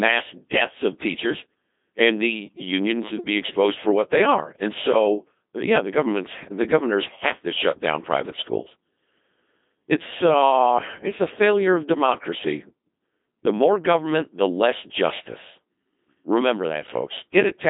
mass deaths of teachers, and the unions would be exposed for what they are. And so, yeah, the governments, the governors have to shut down private schools. It's uh, it's a failure of democracy the more government, the less justice. Remember that, folks. Get it